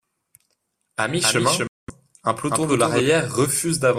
À mi-chemin, un peloton de l'arrière refuse